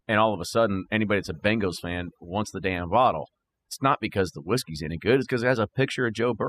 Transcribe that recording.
and all of a sudden anybody that's a Bengals fan wants the damn bottle. It's not because the whiskey's any good, it's because it has a picture of Joe